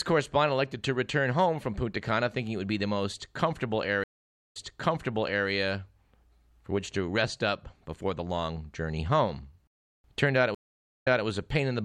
correspondent elected to return home from Punta Cana thinking it would be the most comfortable area for which to rest up before the long journey home. Turned out it was a pain in the